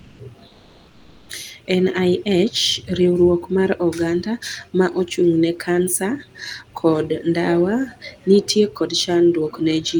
NIH: Riwruok mar oganda ma ochung' ne kansa Koto ndawa nitie kod chandruok ne ji